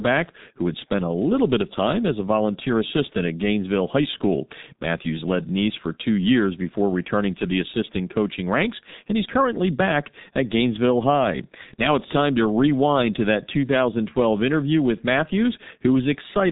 quarterback, who had spent a little bit of time as a volunteer assistant at Gainesville High School. Matthews led Nease for two years before returning to the assistant coaching ranks, and he's currently back at Gainesville High. Now it's time to to rewind to that 2012 interview with Matthews, who was excited